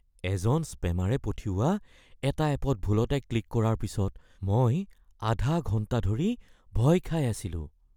এজন স্পেমাৰে পঠিওৱা এটা এপত ভুলতে ক্লিক কৰাৰ পিছত মই আধা ঘণ্টা ধৰি ভয় খাই আছিলোঁ।